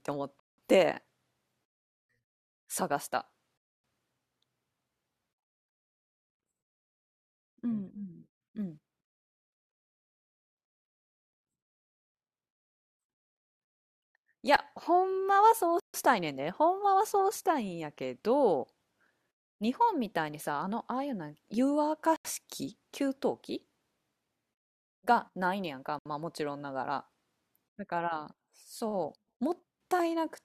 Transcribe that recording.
と思って探した。うんうん。うんいや、ほんまはそうしたいねんで。ほんまはそうしたいんやけど、日本みたいにさ、あの、ああいうな湯沸かし器、給湯器がないねやんか。まあもちろんながら。だから、そう、もったいなく